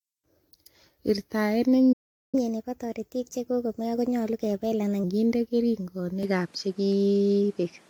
Wirtaet nemie nebo toritik chekomeyo konyolu kebel anan kindee keringonik ab chekibeek.